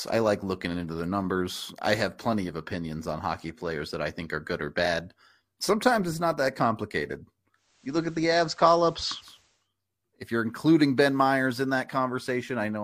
I like looking into the numbers. I have plenty of opinions on hockey players that I think are good or bad. Sometimes it's not that complicated. You look at the Avs call ups. If you're including Ben Myers in that conversation, I know